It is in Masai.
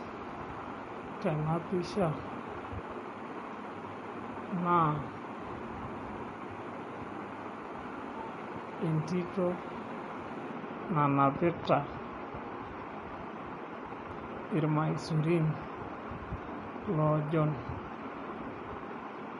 tena pisha naa entito nanapita irmaisurin loojon